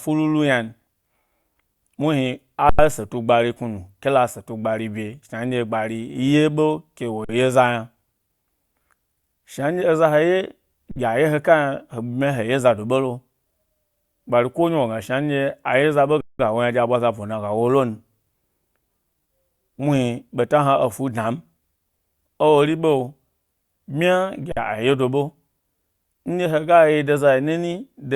fululu ynan, muhni, a seta gbari knunu ke la setu gbari bye shna nɗye gbari yeɓe, kewo ye za yna. Shna nɗye eza he ye gye a ye he ka yna he-bmya he ye zado belo gbari ko nyi wogna dye, shna dye a ye za ɓe ga wo yna ɗye a ɓwa za bona ga wo lon, muhni ɓeta hna efu dna n ewori be, bmya gya ayedo ɓe nɗye hega yi de zayi nini